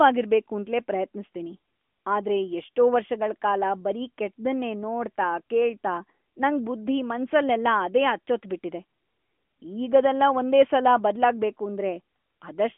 ಶಾಂತವಾಗಿರ್ಬೇಕೂಂತ್ಲೇ ಪ್ರಯತ್ನಿಸ್ತೀನಿ, ಆದ್ರೆ ಎಷ್ಟೋ ವರ್ಷಗಳ್‌ ಕಾಲ ಬರೀ ಕೆಟ್ದನ್ನೇ ನೋಡ್ತಾ, ಕೇಳ್ತಾ ನಂಗ್‌ ಬುದ್ಧಿ- ಮನ್ಸಲ್ಲೆಲ್ಲ ಅದೇ ಅಚ್ಚೊತ್ಬಿಟಿದೆ, ಈಗದೆಲ್ಲ ಒಂದೇ ಸಲ ಬದ್ಲಾಗ್ಬೇಕೂಂದ್ರೆ ಅದಷ್ಟ್‌